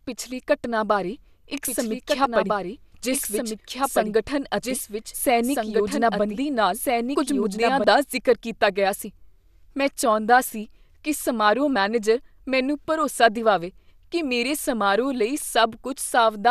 ਪਿਛਲੀ ਘਟਨਾ ਬਾਰੇ ਇੱਕ ਸਮੀਖਿਆ ਪੜ੍ਹੀ ਜਿਸ ਵਿੱਚ ਸੰਗਠਨ ਅਤੇ ਸੈਨਿਕ ਯੋਜਨਾਬੰਦੀ ਨਾਲ ਕੁੱਝ ਮੁੱਦਿਆਂ ਦਾ ਜ਼ਿਕਰ ਕੀਤਾ ਗਿਆ ਸੀ। ਮੈਂ ਚਾਹੁੰਦਾ ਸੀ ਕੀ ਸਮਾਰੋਹ ਮੈਨੇਜਰ ਮੈਨੂੰ ਭਰੋਸਾ ਦਿਵਾਵੇ ਕੀ ਮੇਰੇ ਸਮਾਰੋਹ ਲਈ ਸਭ ਕੁੱਝ ਸਾਵਧਾਨੀ